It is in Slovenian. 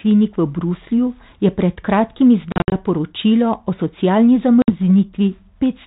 klinik v Bruslju je pred kratkim izdala poročilo o socialni zamrznitvi petsto